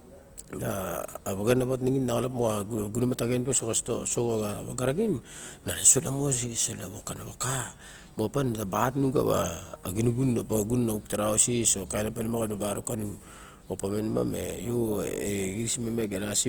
a na vexena wat nixin naxalup moxa gunaon mataxen soxa store soxa wa garaxin, na salamo na wa ka ma opa netaba hat nung kawa kinixun opa xun auk trousis o kaun apa kanu barokana apa manima io exis me galasim